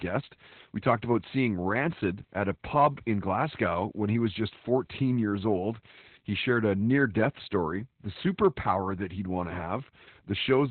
guest, we talked about seeing Rancid at a pub in Glasgow when he was just 14 years old. He shared a near death story, the superpower that he'd want to have, the shows